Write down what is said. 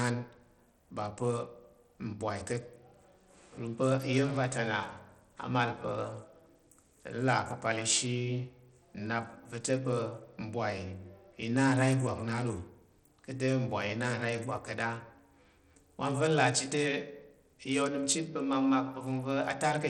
ɓa pa̱ mbwai ka̱t nva̱ng pa̱ iyen vata naal pa̱ n kaa̱pal ishi nnap va̱ ta pa̱ mbwai i na nra igwak na do kat te mbwai i na nra igwak ka̱t a wan va̱ nlà chit te nya onəm chit pa makmak vəngva̱ tar ka̱